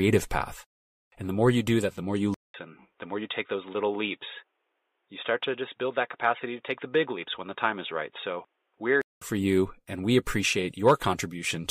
creative path. And the more you do that, the more you listen, the more you take those little leaps, you start to just build that capacity to take the big leaps when the time is right. So we're here for you and we appreciate your contribution